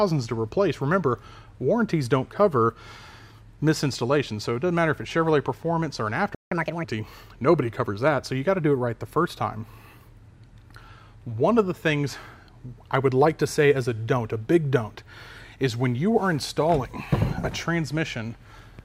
to replace. Remember, warranties don't cover misinstallation, so it doesn't matter if it's Chevrolet Performance or an aftermarket warranty, nobody covers that, so you got to do it right the first time. One of the things I would like to say as a don't, a big don't, is when you are installing a transmission